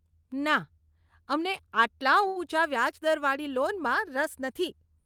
ના! અમને આટલા ઊંચા વ્યાજ દરવાળી લોનમાં રસ નથી.